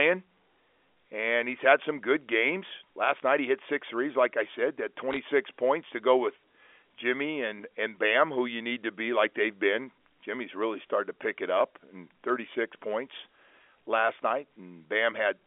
playing, and he's had some good games. Last night he hit six threes, like I said, at 26 points to go with Jimmy and and Bam, who you need to be like they've been. Jimmy's really started to pick it up, and 36 points last night, and Bam had